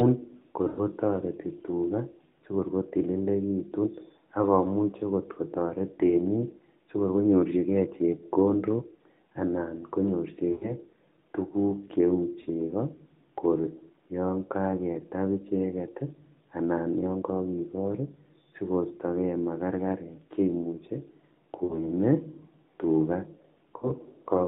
kor kotoreti tugaa sikor kotililekitun akomuch okot kotoret temik sikor konyorjigee chepkondok anan konyorjigee tuguk cheu cheko kor yon kaketab icheket ii anan yon kokikor sikostokee makarkarek cheimuche koime tugaa,